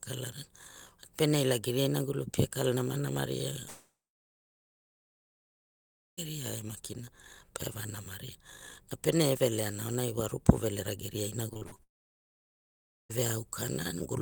ge lealeana pene ila geria inagulu pie kala namanama ria rageria e makina peve namaria na peae eve leana numai wa rupu velena geria inagulu eve aukleana re gula